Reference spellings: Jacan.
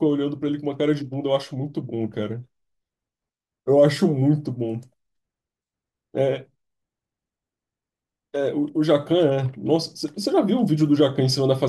olhando pra ele com uma cara de bunda. Eu acho muito bom, cara. Eu acho muito bom. É, é, o, o Jacan é. Nossa, você você já viu o vídeo do Jacan ensinando a fazer